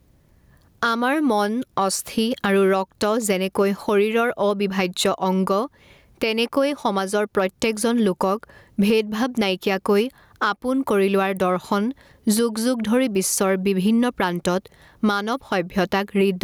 আমাৰ মন, অস্থি আৰু ৰক্ত যেনেকৈ শৰীৰৰ অবিভাজ্য অংগ, তেনেকৈয়ে সমাজৰ প্ৰত্যেকজন লোকক ভেদ ভাব নাইকিয়াকৈ আপোন কৰি লোৱাৰ দৰ্শন যুগ যুগ ধৰি বিশ্বৰ বিভিন্ন প্ৰান্তত মানৱ সভ্যতাক ঋদ্ধ